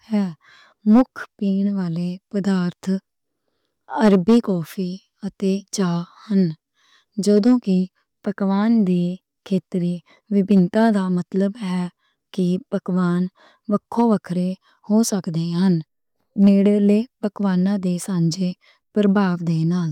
ہے۔ مکھ پیندے مادہ عربی کافی تے چائے نیں۔ جدوں کہ پکوان دے علاقائی وکھریتاں دا مطلب اے کہ پکوان وکھ وکھ ہو سکدے نیں۔ نےڑے دے پکواناں دے سانجھے اثر دے نال۔